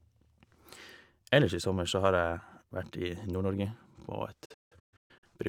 Ellers i sommer så jeg vært i Nord-Norge på et